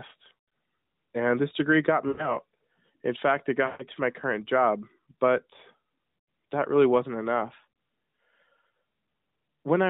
fast. And this degree got out. In fact, it got to my current job, but that really wasn't enough. When I